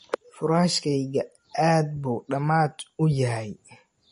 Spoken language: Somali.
Furaashkayga aad buu damad uu yahay.